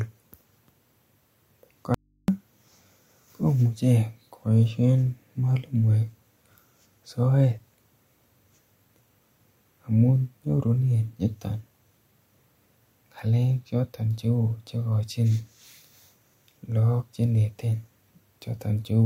komuchen kopaishen mwalimuek soet amun nyorun yuton ng'alek choton che u che kochin lagok che neten ako chotok che